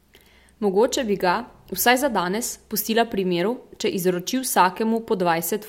Mogoče bi ga, vsaj za danes, pustila pri miru, če izroči vsakemu po dvajset